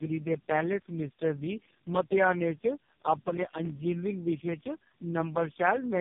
degree दे पैह्‌ले समैस्टरै दी मतेहानें च अपने इंजीनियरिंग विशे च नंबर शैल